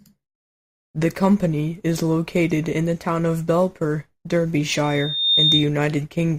The company is located in the town of Belper, Derbyshire, in the United Kingdom.